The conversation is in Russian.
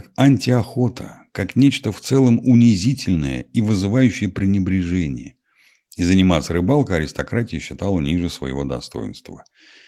антиохота, как нечто в целом унизительное и вызывающее пренебрежение. И заниматься рыбалкой аристократия считала ниже своего достоинства –